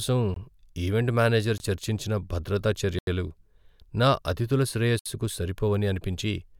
కోసం event manager చర్చించిన భద్రతా చర్యలు నా అతిథుల శ్రేయస్సుకు సరిపోవని అనిపించి,